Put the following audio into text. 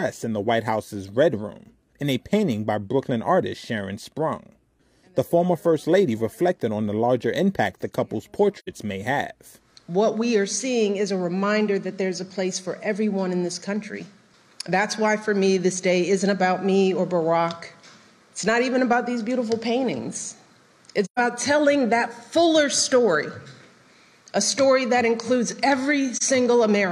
dress in the White House's Red Room, in a painting by Brooklyn artist Sharon Sprung. The former First Lady reflected on the larger impact the couple's portraits may have. What we are seeing is a reminder that there's a place for everyone in this country. That's why, for me, this day isn't about me or Barack. It's not even about these beautiful paintings. It's about telling that fuller story a story that includes every single American